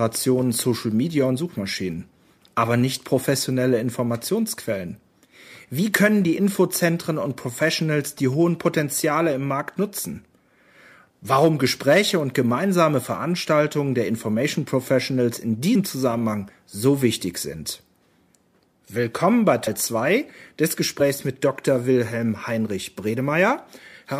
Social Media und Suchmaschinen, aber nicht professionelle Informationsquellen? Wie können die Infozentren und Professionals die hohen Potenziale im Markt nutzen? Warum Gespräche und gemeinsame Veranstaltungen der Information Professionals in diesem Zusammenhang so wichtig sind? Willkommen bei Teil 2 des Gesprächs mit Dr. Wilhelm Heinrich Bredemeier